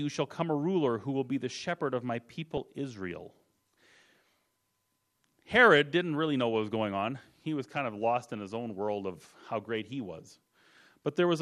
you shall come a ruler who will be the shepherd of my people Israel. Herod didn't really know what was going on. He was kind of lost in his own world of how great he was. But there was